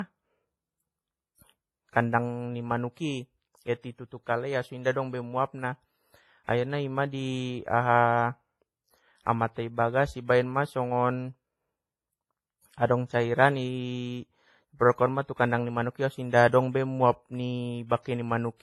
kandang ni manuk i, get i tutung kalai anso inda dong muapna, akhirna ima i aha amatta i bagas i baen ma songgon, adong cairan i doropkon ma tu kandang ni manuk i anso inda dong be muap bangke ni manuk